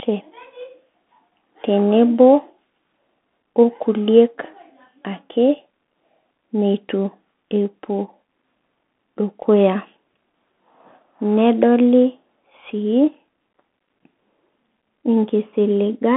tenebo o kuliek ake neitu epuo dukuya. Nedoli sii inkisiligat